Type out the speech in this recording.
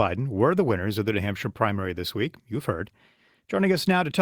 Biden were the winners of the New Hampshire primary this week. You've heard. Joining us now to